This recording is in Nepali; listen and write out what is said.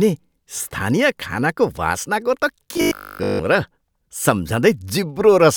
स्थानीय खानाको वासनाको त के कुरा गर्नु र? सम्झँदै जिब्रो